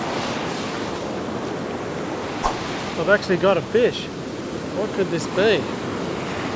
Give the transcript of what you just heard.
I've actually got a fish. What could this be?